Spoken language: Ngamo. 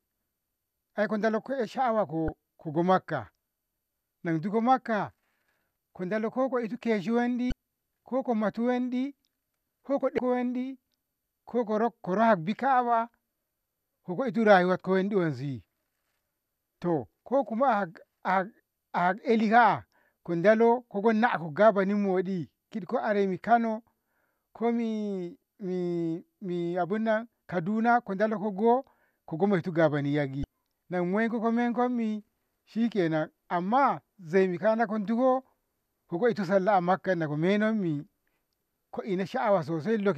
ai ko dalo ko eh sha'awako kogo Makkah, na dukko Makkah ko dale ko ko'ito keshu wanɗi ko komutu wanɗi ko koɗetu wanɗi ko korahakbi Ka'aba ko ko'itu rayuwatko wanɗi wanzsi to ko kuma ahak ahak ahak ƴali ka'a ko dalo go naku gabani moɗi kid ko aremi Kano, komi mi Kaduna ko dalo kogo, kogo metu gabani yaggi. Na moyenko ko menkomi shikenan amma zeini nako duko kogo itu sallah a Makkah na ko menomi ko ina sha'awa sosai